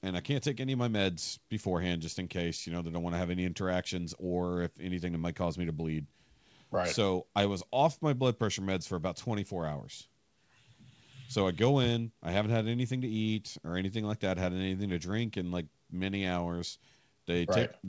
And I can't take any of my meds beforehand, just in case you know they don't want to have any interactions or if anything that might cause me to bleed. Right. So I was off my blood pressure meds for about 24 hours. So I go in. I haven't had anything to eat or anything like that. hadn't anything to drink in like many hours. They right. take they